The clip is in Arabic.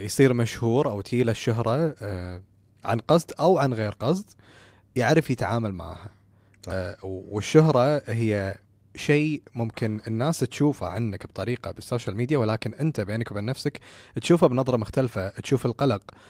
يصير مشهور او تجي له الشهره آه، عن قصد او عن غير قصد يعرف يتعامل معها صح. آه، والشهره هي شيء ممكن الناس تشوفه عنك بطريقه بالسوشيال ميديا ولكن انت بينك وبين نفسك تشوفه بنظره مختلفه، تشوف القلق،